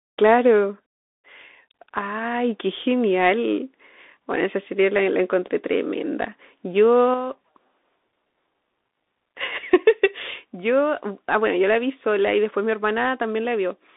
Claro. Ay, qué genial. Bueno, esa serie la, la encontré tremenda. Yo, yo, ah, bueno, yo la vi sola y después mi hermana también la vio.